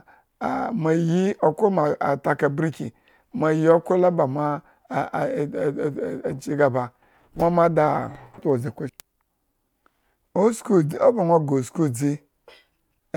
ayi okhro ma ataka birki mayi okhro la ba ma a chiga ba nga ada ma da azhiqui owo ba no gre usku edzi